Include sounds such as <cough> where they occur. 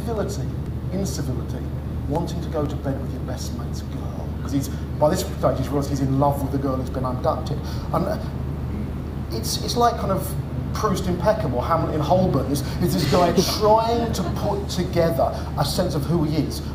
civility, incivility, wanting to go to bed with your best mate's girl. Because he's, by this stage, he's realised he's in love with the girl who's been abducted. And it's, it's like kind of Proust impeccable, Hamlet in Holborn's, is this guy <laughs> trying to put together a sense of who he is